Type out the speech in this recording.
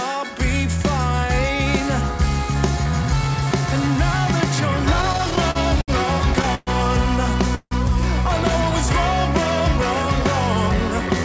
I'll be